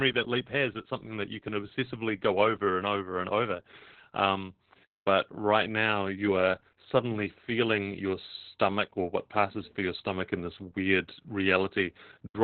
that Leap has. It's something that you can obsessively go over and over and over. Um, but right now you are suddenly feeling your stomach or what passes for your stomach in this weird reality